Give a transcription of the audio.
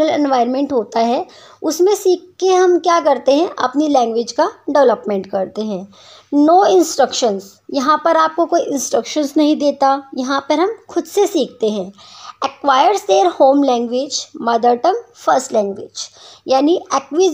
environment होता है उसमें सीख के हम क्या करते हैं अपनी लैंग्वेज का डेवलपमेंट करते हैं नो इंस्ट्रक्शंस यहाँ पर आपको कोई इंस्ट्रक्शंस नहीं देता यहाँ पर हम खुद से सीखते हैं acquires their home language mother tongue first language यानी एक्विजिशन